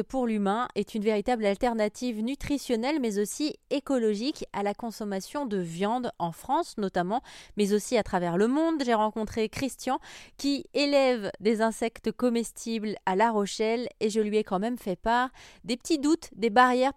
pour l'humain est une véritable alternative nutritionnelle mais aussi écologique à la consommation de viande en France notamment, mais aussi à travers le monde. J'ai rencontré Christian qui élève des insectes comestibles à La Rochelle et je lui ai quand même fait part des petits doutes, des barrières